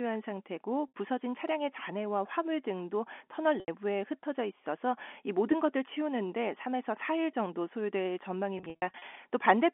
필요한 상태고 부서진 차량의 잔해와 화물 등도 터널 내부에 흩어져 있어서 이 모든 것들 치우는데 3에서 4일 정도 소요될 전망입니다. 또 반대편인